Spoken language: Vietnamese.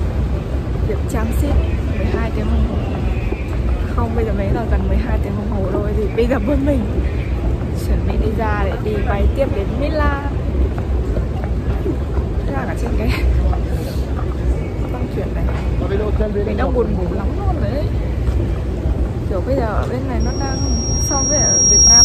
việc trang xít 12 tiếng đồng hồ không bây giờ mấy là gần 12 tiếng đồng hồ rồi thì bây giờ bên mình chuẩn bị đi ra để đi bay tiếp đến Milan ra cả trên cái băng chuyển này mình đang buồn ngủ lắm luôn đấy kiểu bây giờ ở bên này nó đang so với ở Việt Nam nó đang